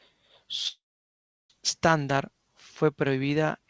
Standard fue prohibido